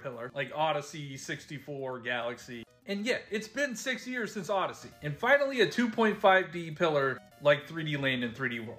pillar, like Odyssey, 64, Galaxy. And yet, it's been six years since Odyssey. And finally, a 2.5D pillar like 3D Land and 3D World.